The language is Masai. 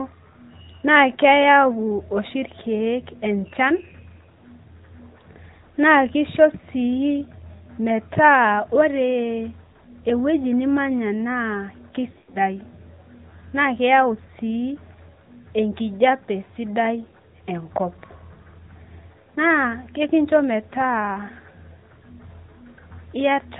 na keyau oshi irkiek enchan na kisho si metaa ore ewoi nimanya na kesidai na keyau si enkijape sidai enkop na ekincho metaa iyata